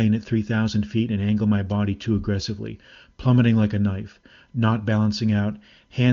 at 3,000 feet and angle my body too aggressively, plummeting like a knife, not balancing out, hands